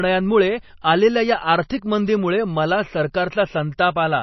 निर्णयांमुळे आलेल्या या आर्थिक मंदीमुळे मला सरकारचा संताप आला.